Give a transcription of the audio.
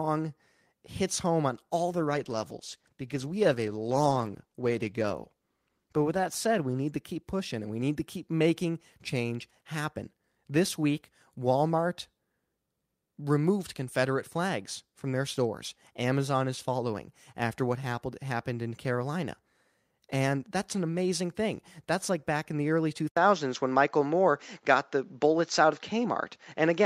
song hits home on all the right levels because we have a long way to go. But with that said, we need to keep pushing and we need to keep making change happen. This week, Walmart removed Confederate flags from their stores. Amazon is following after what happened in Carolina. And that's an amazing thing. That's like back in the early 2000s when Michael Moore got the bullets out of Kmart. And again,